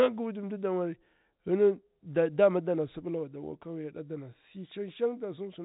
ngii wutu mdi damwa ri, ngini dama dana si bilawa dakwa kauye, dani siwa shang shang da sidi